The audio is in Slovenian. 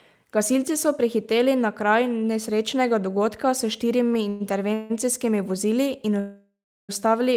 Gasilci so prihiteli na kraj nesrečnega dogodka s štirimi intervencijskimi vozili in ustavili